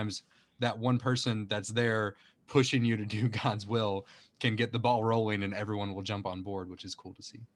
that one person that's there pushing you to do god's will can get the ball rolling and everyone will jump on board which is cool to see